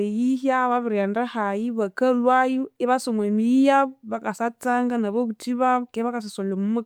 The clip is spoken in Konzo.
eyihya ababirighenda hayi bakalwayu ibasa omwamiyi yabu bakasatsanga nababuthi babu kibakasasomera